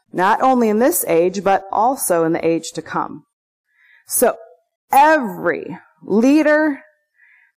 not only in this age, but also in the age to come. So every leader,